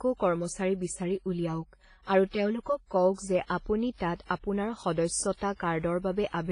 কৰ্মচাৰী বিচাৰি উলিয়াওক আৰু তেওঁলোকক কওক যে আপুনি তাত আপোনাৰ সদস্যতা কাৰ্ডৰ বাবে